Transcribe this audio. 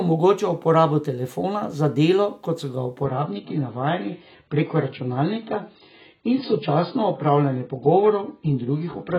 omogoča uporabo telefona za delo, kot so ga uporabniki navajeni preko računalnika, in sočasno opravljanje pogovorov in drugih